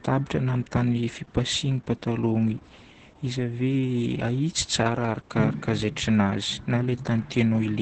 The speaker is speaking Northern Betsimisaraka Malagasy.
latabatra na amin'ny tany fipasihagna patalomy. Izy ave ahitsy tsara arakaraka zaitranazy na ilay tany tianao